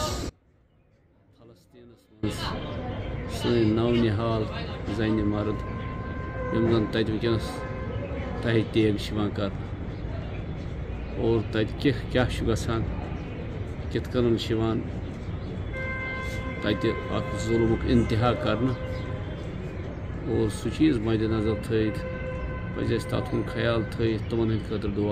سن نو نہال زن مرد یم زن تت تت کر اور گسان کت کن تت اخ ظلم انتہا کرنا اور سہ چیز مد نظر تھت تیت پہ تع خیال تھت تمن ہند خطر دعا